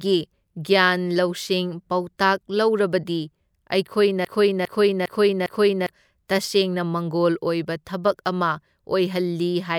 ꯒ꯭ꯌꯥꯟ ꯂꯧꯁꯤꯡ ꯄꯥꯎꯇꯥꯛ ꯂꯧꯔꯕꯗꯤ ꯑꯩꯈꯣꯏꯅ ꯇꯁꯦꯡꯅ ꯃꯪꯒꯣꯜ ꯑꯣꯏꯕ ꯊꯕꯛ ꯑꯃ ꯑꯣꯏꯍꯜꯂꯤ